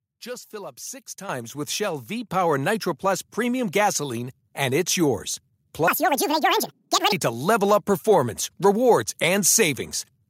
Just fill up six times with Shell V Power Nitro Plus Premium Gasoline, and it's yours. Plus, you'll rejuvenate your engine. Get ready to level up performance, rewards, and savings